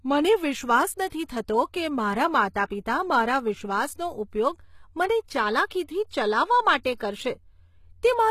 મને વિશ્વાસ નથી થતો કે મારા માતા પિતા મારા વિશ્વાસનો ઉપયોગ મને ચાલાકીથી ચલાવવા માટે કરશે. તે